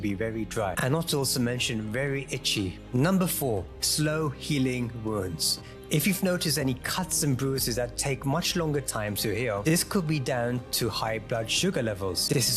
be very dry. And not to also mention very itchy. Number 4. Slow healing wounds. If you've noticed any cuts and bruises that take much longer time to heal, this could be down to high blood sugar levels. This is